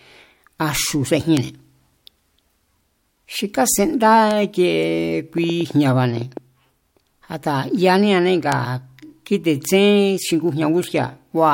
axu̱ sejinne̱, xi kásendá kiee kui jña̱ba̱ne̱, a̱ta yaníanee̱ ngaa kíte̱ tsén xi ngujña̱ nguski̱a̱ ngua̱